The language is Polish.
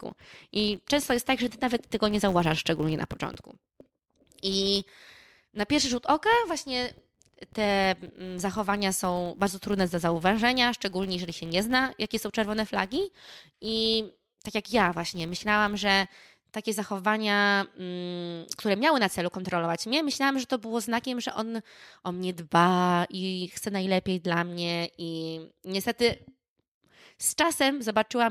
I często jest tak, że ty nawet tego nie zauważasz, szczególnie na początku. I na pierwszy rzut oka właśnie te mm, zachowania są bardzo trudne do zauważenia, szczególnie jeżeli się nie zna, jakie są czerwone flagi. I tak jak ja właśnie myślałam, że takie zachowania, mm, które miały na celu kontrolować mnie, myślałam, że to było znakiem, że on o mnie dba i chce najlepiej dla mnie. I niestety z czasem zobaczyłam,